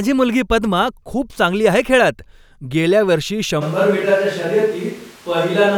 मुलगी पद्मा खूप चांगली आहे खेळात. गेल्या वर्षी शंभर मीटरच्या शर्यतीत पहिला